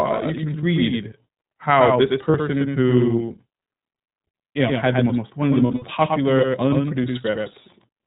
uh, you can read how this person who, you know, had the most one of the most popular unproduced scripts,